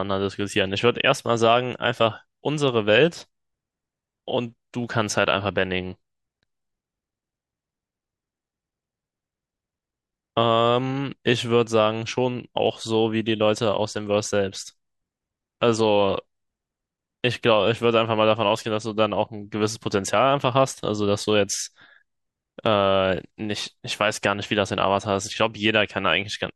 diskutieren. Ich würde erstmal sagen, einfach unsere Welt und du kannst halt einfach bändigen. Ähm, ich würde sagen, schon auch so wie die Leute aus dem Verse selbst. Also, ich glaube, ich würde einfach mal davon ausgehen, dass du dann auch ein gewisses Potenzial einfach hast. Also, dass du jetzt Äh, nicht, ich weiß gar nicht, wie das in Avatar ist. Ich glaube, jeder kann eigentlich gan-